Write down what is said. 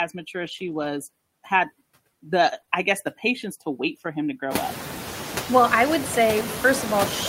as mature as she was had the i guess the patience to wait for him to grow up well i would say first of all